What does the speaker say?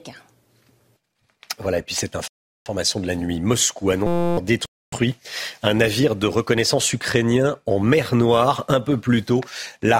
Voilà, et puis cette information de la nuit. Moscou annonce détruit un navire de reconnaissance ukrainien en mer Noire. Un peu plus tôt, la